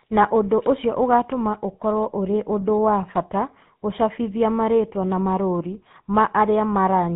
na ũndũ ũcio ũgatũma ũkorũo ũrĩ ũndũ wa bata gũcabithia marĩĩtwa na marũũri ma arĩa maranyita